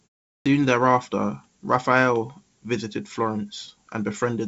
Soon thereafter, Raphael visited Florence and befriended